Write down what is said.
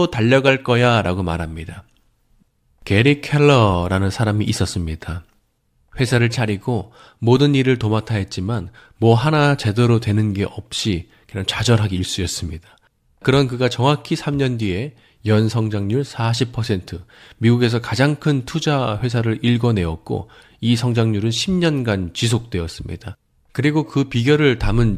달려갈 거야 라고 말합니다. 게리 켈러라는 사람이 있었습니다. 회사를 차리고 모든 일을 도맡아 했지만 뭐 하나 제대로 되는 게 없이 그냥 좌절하기 일쑤였습니다. 그런 그가 정확히 3년 뒤에 연 성장률 40%, 미국에서 가장 큰 투자 회사를 일궈내었고 이 성장률은 10년간 지속되었습니다. 그리고 그 비결을 담은